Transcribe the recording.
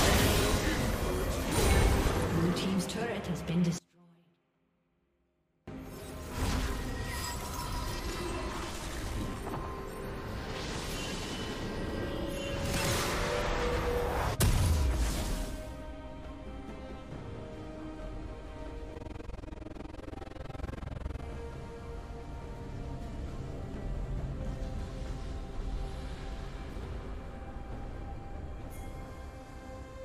destroyed.